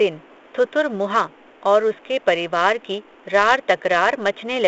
दिन, थुथुरमुंहा, और उसके परिवार की, रार तकरार मचने